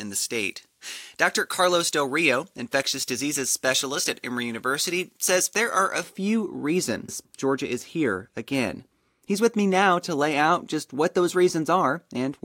in the state. Dr. Carlos Del Rio, infectious diseases specialist at Emory University, says there are a few reasons Georgia is here again. He's with me now to lay out just what those reasons are and